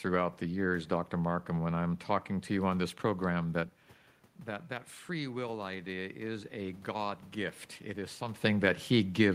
throughout the years, Dr. Marcum, when I'm talking to you on this program, that that that free will idea is a god gift it is something that he gives